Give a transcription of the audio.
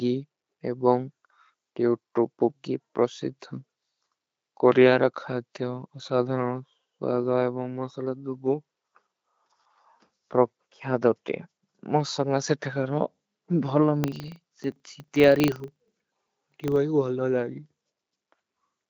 ଏବଂଗ ଟିଯୋଟୋପୋଗୀ। ପ୍ରସିଧ କୋରିଯାରା ଖାତେ ହୈଂ ସାଧନା ବାଜା ଏବଂଗ ମସଲା। ଦୁଗୋଗୀ ପ୍ରକ୍ଯାଦୋଟେ ମୁଝେ ସଂଗାସେ ଠାକର ହୋ ଭଲୋ ମିଲେ। ସେଚ ଚୀ ତ୍ଯାରୀ ହୋ କିଵାଈ ଭଲୋ ଲାଗୀ।